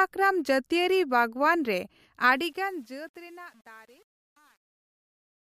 ᱡᱟᱹᱛᱤᱭᱟᱹᱨᱤ ᱵᱟᱜᱽᱽᱣᱟᱱ ᱨᱮ ᱟᱹᱰᱤᱜᱟᱱ ᱡᱟᱹᱛ ᱨᱮᱱᱟᱜ ᱫᱟᱨᱮ ᱟᱨ ᱡᱤᱵᱽᱼᱡᱤᱭᱟᱹᱞᱤ